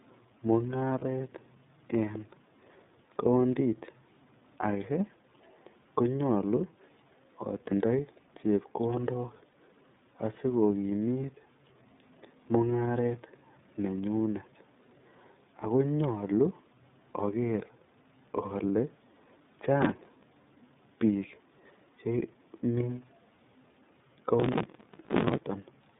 mungaret en countit akee konyolu otindoi chepkondok asikokimit mungaret nenyunet ak ko nyolu oker olee chang biik chemii countit inoton,